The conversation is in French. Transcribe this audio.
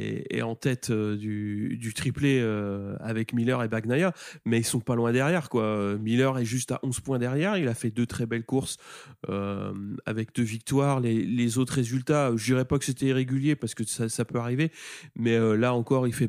en tête euh, du, du triplé euh, avec Miller et Bagnaia, mais ils sont pas loin derrière quoi. Miller est juste à 11 points derrière, il a fait deux très belles courses euh, avec deux victoires. Les, autres résultats, je dirais pas que c'était irrégulier parce que ça, peut arriver, mais là encore il fait